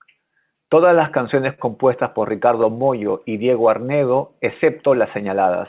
Todas las canciones compuestas por Ricardo Mollo y Diego Arnedo, excepto las señaladas.